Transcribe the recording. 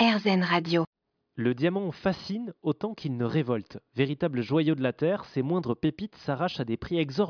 Radio. Le diamant fascine autant qu'il ne révolte. Véritable joyau de la Terre, ses moindres pépites s'arrachent à des prix